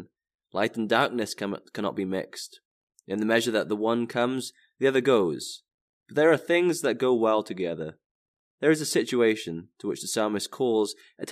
Light and darkness cannot be mixed. In the measure that the one comes, the other goes. But there are things that go well together. There is a situation to which the psalmist calls